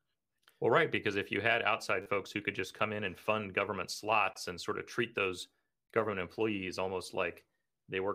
Well, right, because if you had outside folks who could just come in and fund government slots and sort of treat those government employees almost like they worked